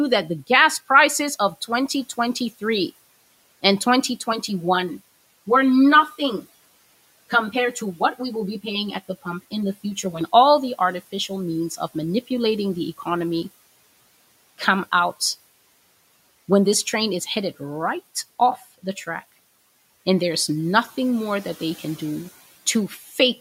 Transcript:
that the gas prices of 2023 and 2021 were nothing compared to what we will be paying at the pump in the future when all the artificial means of manipulating the economy come out. When this train is headed right off the track, and there's nothing more that they can do to fake